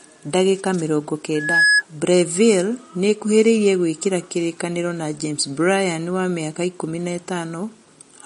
(Ndagĩka mĩrongo kenda) Breville nĩ ĩkuhĩrĩirie gwĩkĩra kĩrĩĩkanĩro na James Bryan wa mĩaka ikũmi na ĩtano